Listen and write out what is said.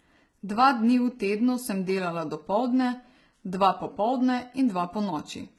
Dva dni v tednu sem delala dopoldne, dva popoldne in dva ponoči.